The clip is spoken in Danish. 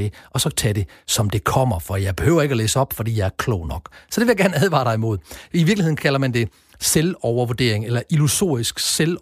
og så tage det, som det kommer, for jeg behøver ikke at læse op, fordi jeg er klog nok. Så det vil jeg gerne advare dig imod. I virkeligheden kalder man det selvovervurdering eller illusorisk